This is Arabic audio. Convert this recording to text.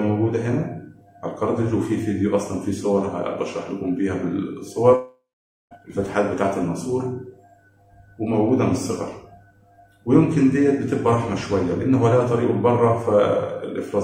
موجوده هنا على الكارديج وفي فيديو اصلا في صور بشرح لكم بيها بالصور الفتحات بتاعه الناسور وموجوده من الصغر ويمكن ديت بتبقى رحمه شويه لان هو لها طريقه بره ف